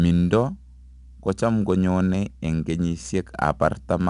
Mindo ni kocham ko nyone ing kenyishek ap artam